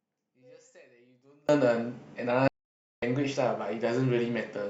you just sad that you don't learn ano~ another language lah but it doesn't really matter